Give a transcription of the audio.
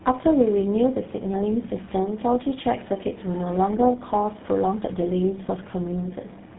after we renew the signalling system faulty track circuits will no longer cause prolonged delays force commuters